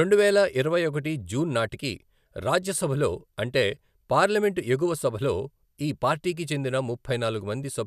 రెండువేల ఇరవైఒకటి జూన్ నాటికి, రాజ్యసభలో అంటే పార్లమెంటు ఎగువ సభలో ఈ పార్టీకి చెందిన ముప్పై నాలుగు మంది